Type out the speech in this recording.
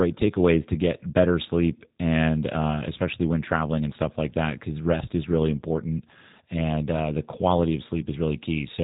takeaways to get better sleep, and uh, especially when traveling and stuff like that, because rest is really important, and uh, the quality of sleep is really key.